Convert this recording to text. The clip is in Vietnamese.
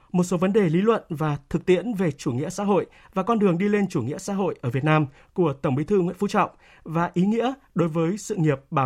một số vấn đề lý luận và thực tiễn về chủ nghĩa xã hội và con đường đi lên chủ nghĩa xã hội ở Việt Nam của Tổng Bí thư Nguyễn Phú Trọng và ý nghĩa đối với sự nghiệp bảo